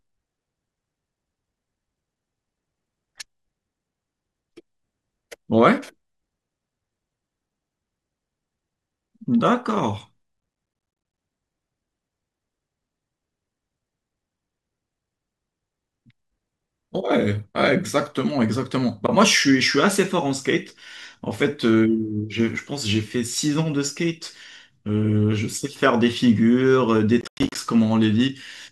Ouais, d'accord. Ouais, ouais, exactement, exactement. Bah, moi, je suis, je suis assez fort en skate. En fait, euh, je, je pense que j'ai fait six ans de skate. Euh, je sais faire des figures, euh, des tricks, comme on les dit.